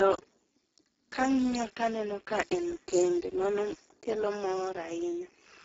kang'iyo taneno ka en kende mano kelo mor ahinya